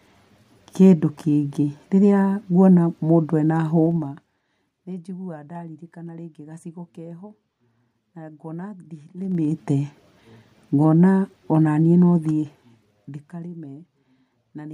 kĩndũ kĩngĩ. Rĩrĩa nguona mũndũ ena hũma, nĩ njiguaga ndaririkana rĩngĩ gacigo keho, na ngona ndirĩmĩte, ngona ona niĩ no thiĩ ndĩkarĩme na